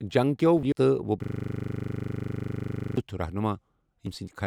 جنگ كِیو٘ پتہٕ وُبرِیو تِیوٗتھ رہنما سٕندِ